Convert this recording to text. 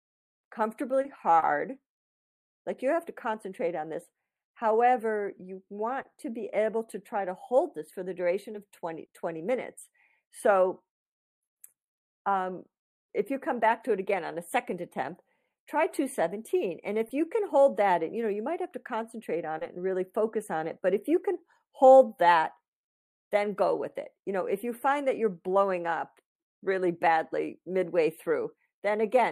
comfortably hard. Like you have to concentrate on this. However, you want to be able to try to hold this for the duration of 20, 20 minutes. So um, if you come back to it again on a second attempt, try 217. And if you can hold that, and you know, you might have to concentrate on it and really focus on it, but if you can hold that, then go with it. You know, if you find that you're blowing up really badly midway through, then again,